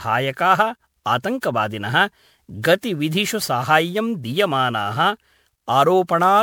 सहायकाः आतङ्कवादिनः गतिविधिषु साहाय्यं दीयमानाः आरोपणात्